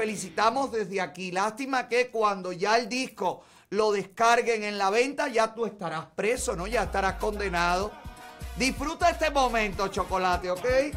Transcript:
felicitamos desde aquí. Lástima que cuando ya el disco lo descarguen en la venta, ya tú estarás preso, ¿no? Ya estarás condenado. Disfruta este momento, chocolate, ¿ok?